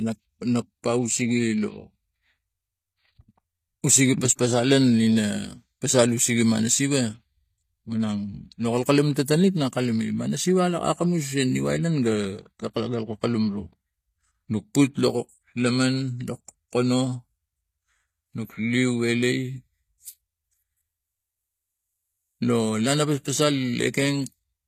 nap no pausege lo usige alan ina pasal usigiman nasiva manang lo kalkalum tatanik na kalume mano siva akamus niu aikn ga kalagal ga kalum go nok put lo laman lo kono nuk leu elai lo lana paspasal ekeng